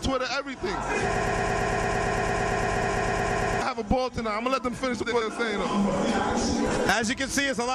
Twitter, everything. I have a ball tonight. I'm gonna let them finish what they were saying. Though. As you can see, it's a lot